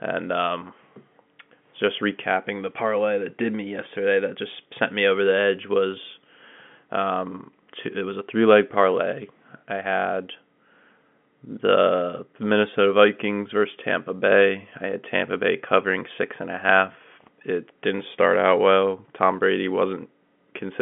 and um, just recapping the parlay that did me yesterday that just sent me over the edge was, um, two, it was a three leg parlay. I had the Minnesota Vikings versus Tampa Bay. I had Tampa Bay covering six and a half. It didn't start out well. Tom Brady wasn't